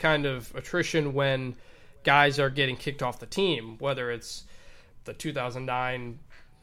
kind of attrition when guys are getting kicked off the team, whether it's the 2009